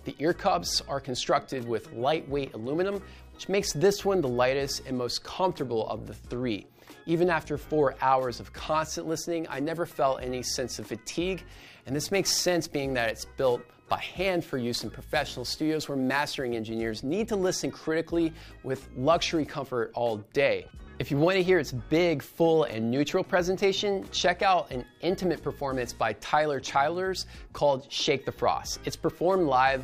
The ear cups are constructed with lightweight aluminum, which makes this one the lightest and most comfortable of the three. Even after four hours of constant listening, I never felt any sense of fatigue, and this makes sense being that it's built by hand for use in professional studios where mastering engineers need to listen critically with luxury comfort all day. If you want to hear its big, full, and neutral presentation, check out an intimate performance by Tyler Childers called Shake the Frost. It's performed live